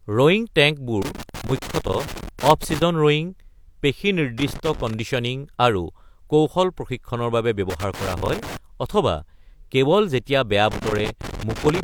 ৰয়িং টেংকবোৰ মুখ্যতঃ off season rowing, পেশী-নিৰ্দিষ্ট কণ্ডিশ্যনিং আৰু কৌশল প্ৰশিক্ষণৰ বাবে ব্যৱহাৰ কৰা হয় অথবা কেৱল যেতিয়া বেয়া বতৰে মুকলি